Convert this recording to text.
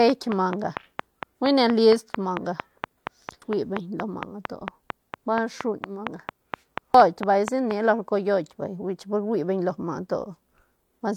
geitk manga hui ne list manga hui beñ lo manga to ba shuñ manga bal sinela cotoit vay hui bal rui beñ lo manga to ba